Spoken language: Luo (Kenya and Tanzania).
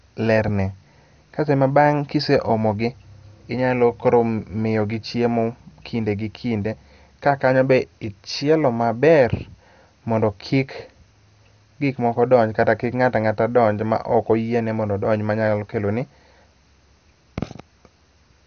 lerne. Kasto ema bang' kise omo gi, inyalo koro miyogi chiemo kinde gi kinde kaka kanyo be ichielo maber mondo kik gik moko donj kata kik ng'ato ang'ata donj ma ok oyiene mondo odonj manyalo keloni